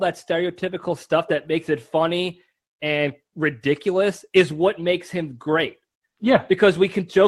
that stereotypical stuff that makes it funny and ridiculous is what makes him great. Yeah. Because we can joke